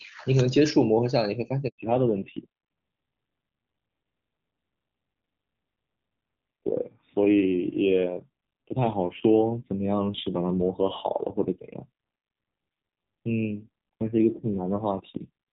你可能接触磨合下来，你会发现其他的问题，对，所以也不太好说怎么样是把它磨合好了或者怎样，嗯，那是一个挺难的话题，